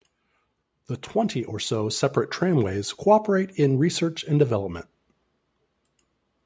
The twenty or so separate tramways cooperate in research and development.